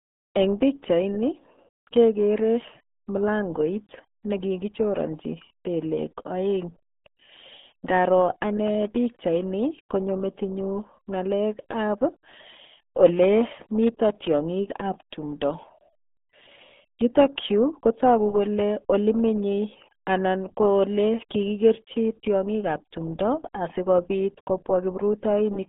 Eng pikchaini kekere mlangoit nekikichoranji pelek oeng' ngaro ane pikchaini konyo metinyu ngalekab ole mito tiong'ikab tumdo yutokyu kotoku kole ole menyei anan olekikikerchi tiong'ikab tumdo asikopit kobwa kiprutoinik